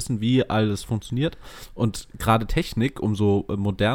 wissen, wie alles funktioniert. Und gerade Technik, umso äh, moderner